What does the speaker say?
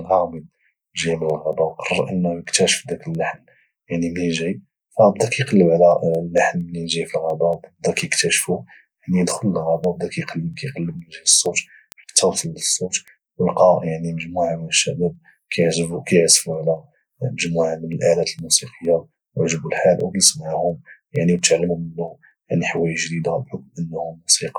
غامض جاي من الغابة وقرر انه يكتشف اللحن يعني منين جاي تيقلب على اللحن منين جاي في الغابة بدا كيكتاشفو يعني دخل للغابة وبقا كيقلب على منين جاي الصوت حتى وصل للصوت او لقى يعني مجموعة من الشباب كيعزفو على مجموعة من الألات الموسيقية او عجبو الحال او جلي معهم يعني او تعلمو منو يعني حوايج جديدة بحكم انه موسيقار